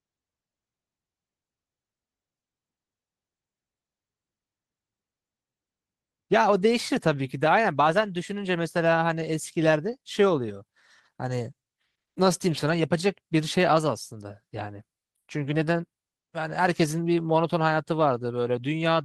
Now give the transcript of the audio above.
ya o değişir tabii ki de aynen bazen düşününce mesela hani eskilerde şey oluyor. Hani nasıl diyeyim sana yapacak bir şey az aslında yani. Çünkü neden? Yani herkesin bir monoton hayatı vardı böyle. Dünya